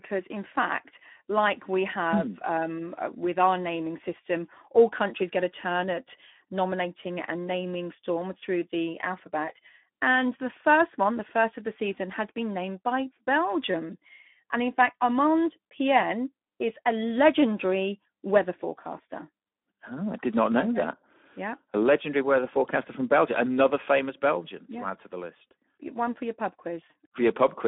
because, in fact, like we have mm. um, uh, with our naming system, all countries get a turn at nominating and naming storms through the alphabet. And the first one, the first of the season, has been named by Belgium. And in fact, Armand Pien is a legendary weather forecaster. Oh, I did not know that. Yeah. A legendary weather forecaster from Belgium, another famous Belgian to yeah. add to the list. One for your pub quiz for your pub quiz.